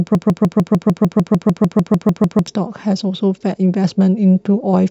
stocks has also fed investment into oil